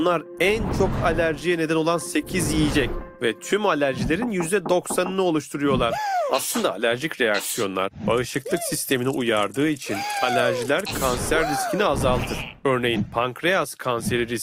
Bunlar en çok alerjiye neden olan 8 yiyecek ve tüm alerjilerin %90'ını oluşturuyorlar. Aslında alerjik reaksiyonlar bağışıklık sistemini uyardığı için alerjiler kanser riskini azaltır. Örneğin pankreas kanseri